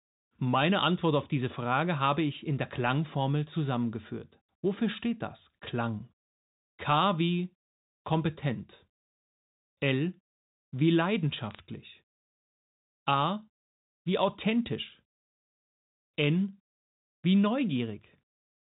Meine Antwort auf diese Frage habe ich in der Klangformel zusammengeführt. Wofür steht das? Klang. K wie kompetent. L wie leidenschaftlich. A wie authentisch. N wie neugierig.